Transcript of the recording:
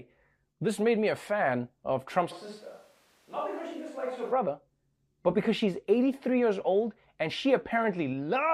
this made me a fan of Trump's sister. Not because she dislikes her brother, but because she's 83 years old and she apparently loves